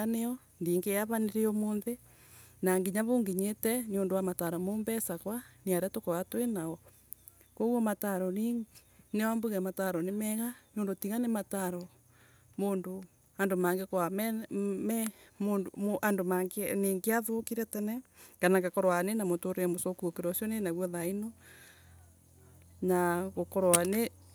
tiganio ndi ngi avariri umuthi na nginya vau nginyite, nondu wa mataano mau mavesaga na aria tukoragwa twinao. Koguo matano ni na mbuge mataro ni mega nondu tiga ni mataro nundu andu mangikorwa meme mun andu ningiathukiretene kana gukorwa ni na muturire mucuku, gukira ucio ninaguo thairo. Na gukarwa ni